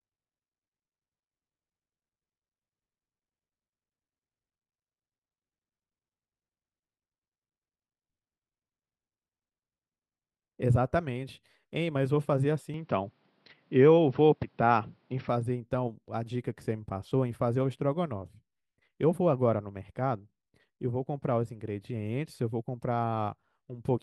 Exatamente. Hein, mas vou fazer assim então. Eu vou optar em fazer então a dica que você me passou, em fazer o estrogonofe. Eu vou agora no mercado, eu vou comprar os ingredientes, eu vou comprar um pouquinho